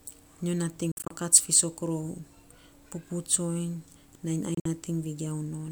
Nyo natiny fakats fiisok rou pupu tsoiny nainy ayei natiny vegiau non.